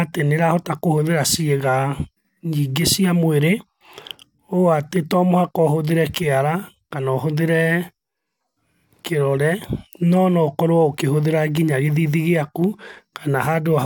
atĩ nĩrahota kũhũthĩra ciĩga nyingĩ cia mwĩrĩ, ũũ atĩ to mũhaka ũhũthĩre kĩara kana ũhũthĩre kĩrore nono ũkorwo ũkĩhũthĩra nginya gĩthithi gĩakũ kana handũ